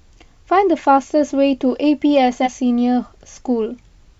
find the fastest way to A P S Senior School